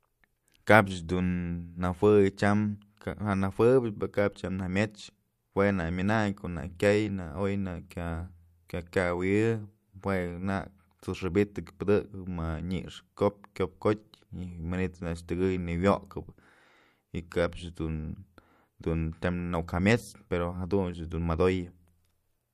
Kapch dun najuey cham janë juebyëch pero kap cham jamyëch jue nak myënayn ko'o nak kyay oy nak kya kawyë jue nak t'suxëbi'itëk pëdëp ma ñyx kop kyopkotyë y manyt's a'ax tyëkë ni'iwyokëbë y kapch dun dun tëm nuk jamyëch pero jadunch dun modoyë.